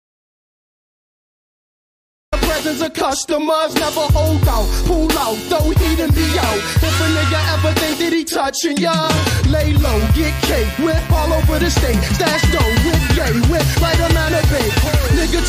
the presence of customers, never hold out. Pull out, throw heat and be out. If a nigga ever think that he touching ya, lay low, get cake, whip all over the state. Stash dough, whip gay, whip